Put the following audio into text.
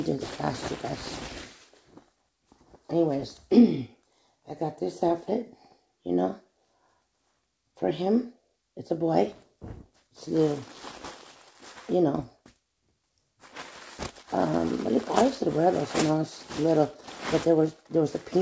do it fast, you guys. Anyways, I got this outfit, you know, for him. It's a boy. It's little, you know, um, but I used to wear those when I was little but there was there was a pink,